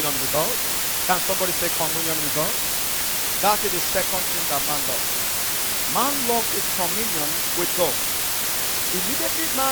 with God. Can somebody say communion with God? That is the second thing that man lost. Man lost his communion with God. Immediately, man